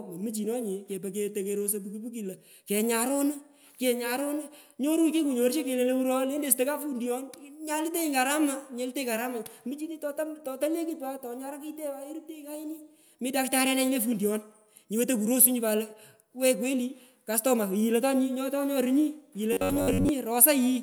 muchinonye kepetoi kerosoi puki puki lo kenyara ono kenyara ono nyorunyi kikunyorisho kelyon lowur lentonyi sutoi kapundion nyalutenyi karama nyalutenyi karama muchini totolekut pat tonyara kite ooh irupteghenyi kayiri midaktariante nyule pundion nyuwetoi kurosunyi pat lo guch kweli kastoma kuyiko yino tonyorunyi rosa yi